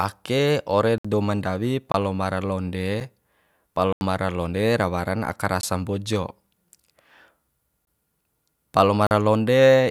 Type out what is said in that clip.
ake ore dou ma ndawi palomara londe palomara londe ra waran aka rasa mbojo palomara londe